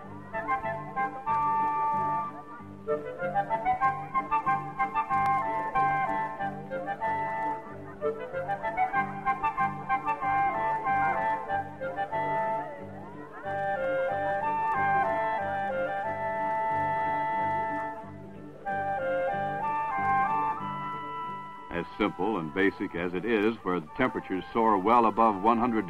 As simple and basic as it is, where temperatures soar well above 100